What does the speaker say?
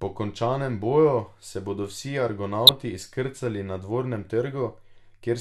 Po končanem boju se bodo vsi Argonavti izkrcali na Dvornem trgu, kjer